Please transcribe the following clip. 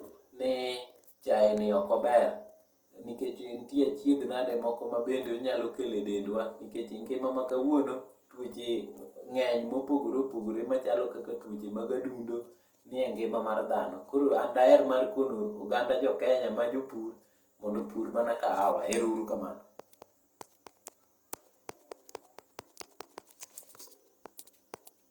ni, chae ni okober. Nikech ntie achiedh nade moko mabende onyalo kele dendwa, nikech ngima ma kawuono, tuoche ng'eny mopogoreopogore machalo kaka tuoche mag adundo, nie ngima mar dhano. Koro an daer mar kono oganda joKenya majopur mondo opur mana kaawa, erourukamano.